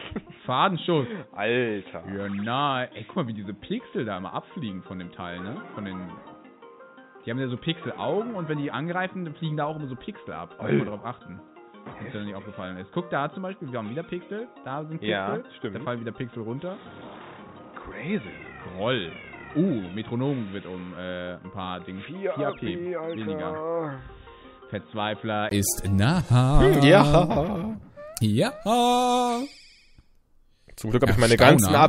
Fadenschuss. Alter. Ja, na. Ey, guck mal, wie diese Pixel da immer abfliegen von dem Teil, ne? Von den... Die haben ja so Pixelaugen und wenn die angreifen, dann fliegen da auch immer so Pixel ab. Muss man drauf achten. Wenn es dir nicht aufgefallen ist. Guck, da zum Beispiel, wir haben wieder Pixel. Da sind Pixel. Ja, stimmt. Da fallen wieder Pixel runter. Crazy. Groll. Uh, Metronom wird um äh, ein paar Dinge. 4 AP, weniger. Verzweifler ist nah. Hm, ja. Ja. Zum Glück habe ich meine ganzen